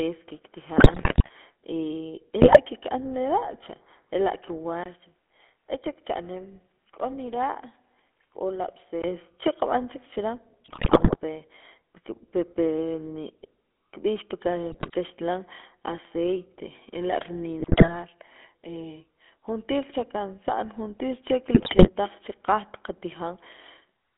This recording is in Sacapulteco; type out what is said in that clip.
kiktijan ela' kika'n lera' cha ela' kiwaay cha e chek cha'neem k'o nira' k'o lab'tz'es che qab'an chek chiran kab'an pi pe pi nin pi kaxlan aceite ela' rininaal juntir chakansa'n juntir chek li chetaq che qaqaj qatijan